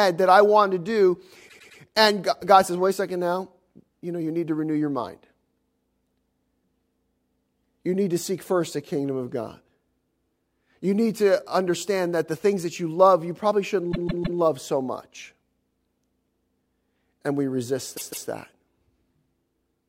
that I want to do. And God says, wait a second now, you know, you need to renew your mind. You need to seek first the kingdom of God. You need to understand that the things that you love, you probably shouldn't love so much. And we resist that.